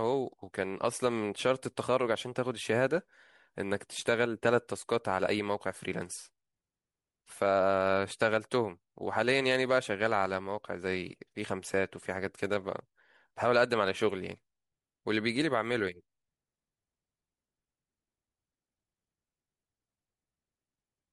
اهو وكان اصلا من شرط التخرج عشان تاخد الشهاده انك تشتغل تلات تاسكات على اي موقع فريلانس فاشتغلتهم وحاليا يعني بقى شغال على مواقع زي في خمسات وفي حاجات كده بقى بحاول اقدم على شغل يعني واللي بيجي لي بعمله يعني